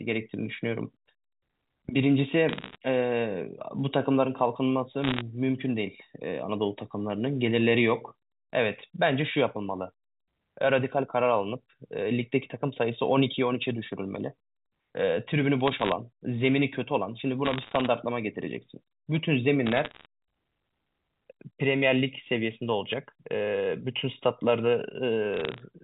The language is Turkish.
gerektiğini düşünüyorum. Birincisi e, bu takımların kalkınması mümkün değil. E, Anadolu takımlarının gelirleri yok. Evet, bence şu yapılmalı. E, Radikal karar alınıp e, ligdeki takım sayısı 12'ye 13'e düşürülmeli. E, tribünü boş alan, zemini kötü olan. Şimdi buna bir standartlama getireceksin. Bütün zeminler Premier Lig seviyesinde olacak. Ee, bütün statlarda e,